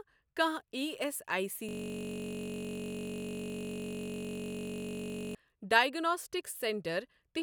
کانٛہہ E S I C diagnostics centre